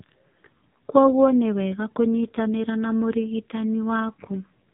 kwoguo nĩ wega kũnyitanĩra na mũrigitani waku